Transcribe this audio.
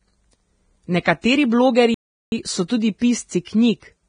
Nekateri blogerji so tudi pisci knjig.